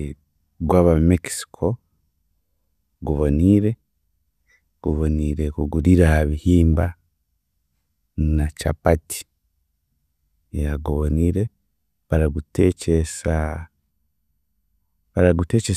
gw'Abamexico guboniire, guboniire kuguriira aha bihimba na kyapati. Guboniire baraguteekyesa, baraguteekyesa